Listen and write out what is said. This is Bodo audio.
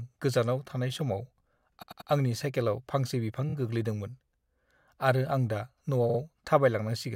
गोजानाव थानाय समाव आंनि साइकेलाव फांसे बिफां गोग्लैदोंमोन, आरो आं दा न'आव थाबायलांनांसिगोन।